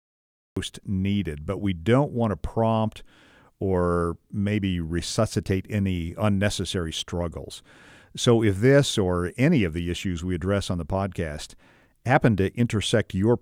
to most needed. But we don't want to prompt or maybe resuscitate any unnecessary struggles. So, if this or any of the issues we address on the podcast happen to intersect your